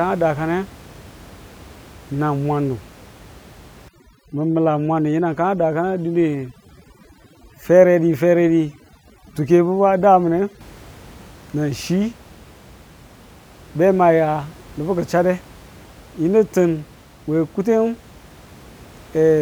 kan dakane nan mwannu mi mila mwannu yinang kan a dakane dine feredi feredi tugebubu a damune nan chi be ma ya nubu ki̱ chade yinu tun we kuten